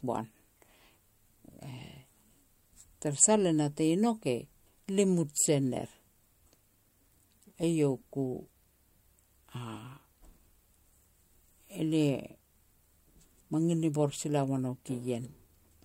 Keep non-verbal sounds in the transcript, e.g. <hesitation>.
goan, <hesitation> tara sah le natei nouk e limut jen er. Eiau ku, <hesitation> elia mangil ni bor sila ua nouk ien,